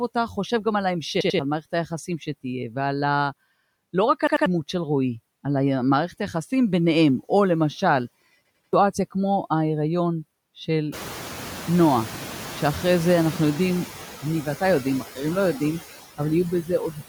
אותה חושב גם על ההמשך, על מערכת היחסים שתהיה, ועל ה... לא רק על הדמות של רועי, על מערכת היחסים ביניהם, או למשל, סיטואציה כמו ההיריון של נועה, שאחרי זה אנחנו יודעים, אני ואתה יודעים, אחרים לא יודעים, אבל יהיו בזה עוד